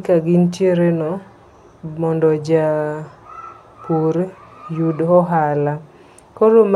kaka gintiere no mondo ja pur oyud ohala. Koro